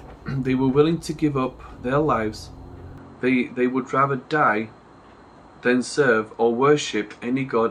they were willing to give up their lives. They, they would rather die than serve or worship any god